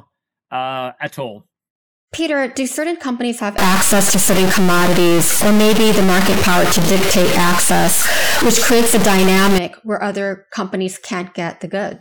uh, at all. Peter, do certain companies have access to certain commodities or maybe the market power to dictate access, which creates a dynamic where other companies can't get the goods?